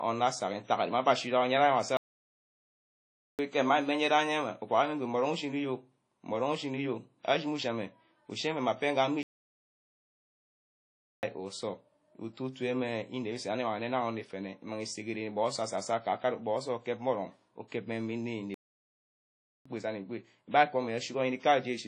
onor achaha abe achi jaha oyina abe uguha mme orong ushini oh mme orong uchini oh. mma pen ke ormock ke usor e chi wo î̂nembi j́́e ari î́mang onor ise ke ren so akaka meh asaso ibonor insort ukep mme oron ukep mme inep̠̠-inep oronge ba acoeree íshi